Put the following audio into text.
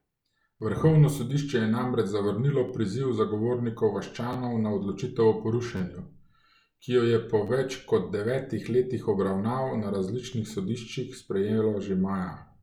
Vrhovno sodišče je namreč zavrnilo priziv zagovornikov vaščanov na odločitev o porušenju, ki jo je po več kot devetih letih obravnav na različnih sodiščih sprejelo že maja.